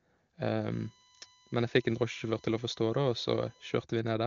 Men jeg fikk en drosjesjåfør til å forstå, da, og så kjørte vi ned der.